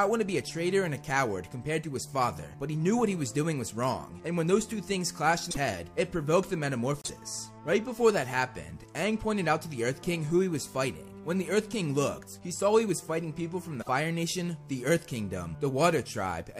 want to be a traitor and a coward compared to his father, but he knew what he was doing was wrong, and when those two things clashed in head, it provoked the metamorphosis. Right before that happened, Aang pointed out to the Earth King who he was fighting, when the Earth King looked, he saw he was fighting people from the Fire Nation, the Earth Kingdom, the Water Tribe,